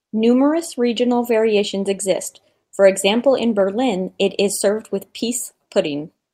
Numerous regional variations exist, for example in Berlin it is served with pease pudding.